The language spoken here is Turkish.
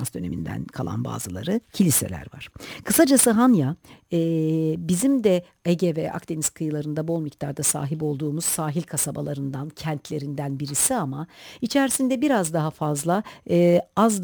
döneminden kalan bazıları kiliseler var. Kısacası Hanya e, bizim de Ege ve Akdeniz kıyılarında bol miktarda sahip olduğumuz sahil kasabalarından, kentlerinden birisi ama içerisinde biraz daha fazla e, az